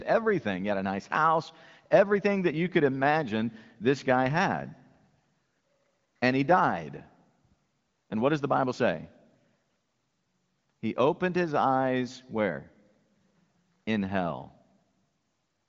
everything. He had a nice house, everything that you could imagine this guy had. And he died. And what does the Bible say? He opened his eyes where? In hell.